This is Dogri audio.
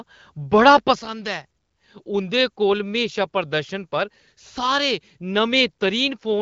बड़ा पसंद ऐ। उंʼदे कोल म्हेशा प्रदर्शन पर सारे नमेंतरीन फोन